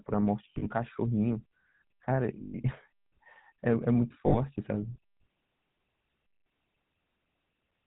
por a morte de um cachorrinho, cara, e- é, é muito forte, sabe?